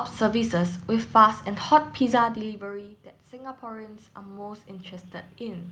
services with fast and hot pizza delivery that Singaporeans are most interested in